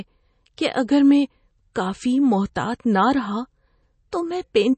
کہ اگر میں کافی محتاط نہ رہا تو میں پینٹنگ